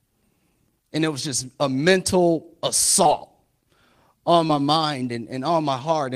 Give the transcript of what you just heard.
And it was just a mental assault on my mind and, and on my heart